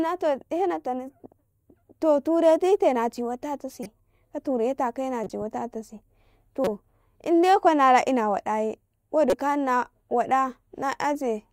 na tanni to turerise na ciwatatasi, katun netaye na ciwatatasi to inde kwa nala ina waɗaye wadi ka hna wada na yasi